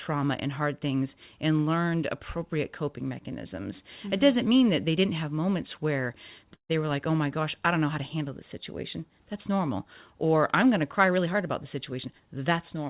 trauma and hard things and learned appropriate coping mechanisms. Mm-hmm. It doesn't mean that they didn't have moments where they were like, "Oh my gosh, I don't know how to handle this situation." That's normal. Or I'm going to cry really hard about the situation. That's